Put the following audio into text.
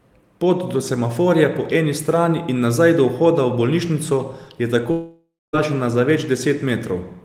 Pot do semaforja po eni strani in nazaj do vhoda v bolnišnico je tako podaljšana za več deset metrov.